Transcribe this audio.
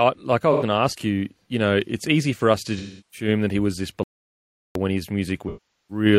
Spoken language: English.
I, like I was going to ask you, you know, it's easy for us to assume that he was this beloved when his music really,